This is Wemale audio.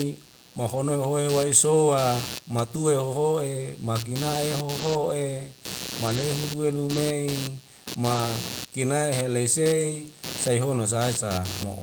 mahono wae hoya wa isoa matue hoho'e makina e'hoho'e malehu duwe lumei makinai helesei saihono sae sa mo'o